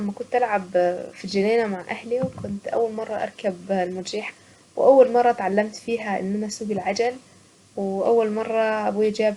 لما كنت العب في الجنينة مع اهلي وكنت اول مرة اركب المرجيحة واول مرة اتعلمت فيها ان انا اسوق العجل واول مرة ابوي جاب